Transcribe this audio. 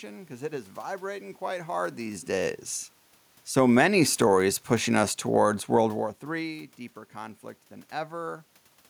because it is vibrating quite hard these days. So many stories pushing us towards World War III, deeper conflict than ever.